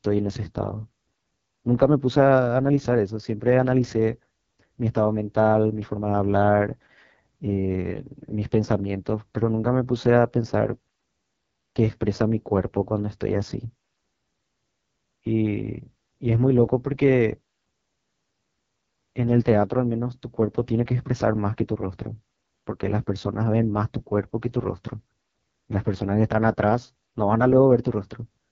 estoy en ese estado? Nunca me puse a analizar eso, siempre analicé mi estado mental, mi forma de hablar eh, mis pensamientos, pero nunca me puse a pensar qué expresa mi cuerpo cuando estoy así. Y, y es muy loco porque en el teatro al menos tu cuerpo tiene que expresar más que tu rostro, porque las personas ven más tu cuerpo que tu rostro. Las personas que están atrás no van a luego ver tu rostro,